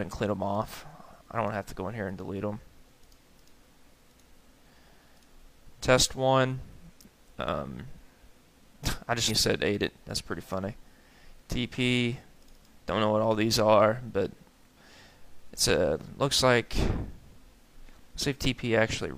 and clean them off. I don't have to go in here and delete them. Test one. Um, I just said ate it. That's pretty funny. TP. Don't know what all these are, but it's a looks like Let's see if TP actually